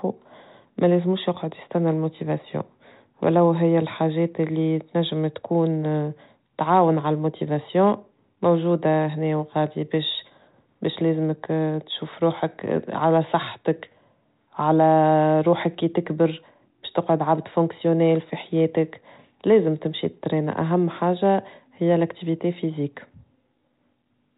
مالزموش يقعد يستنى الموتيفاسيو، ولو هي الحاجات اللي تنجم تكون تعاون ع الموتيفاسيو موجودة هنايا باش باش مش لازمك تشوف روحك على صحتك، على روحك كي تكبر باش تقعد عم تفانكسيونال في حياتك، لازم تمشي الترين، أهم حاجة هي الأكتيفيتي فيزيك.